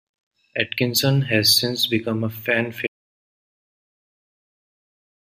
Atkinson has since become a fan favorite